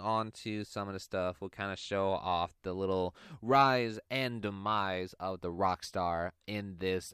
on to some of the stuff will kind of show off the little rise and demise of the rock star in this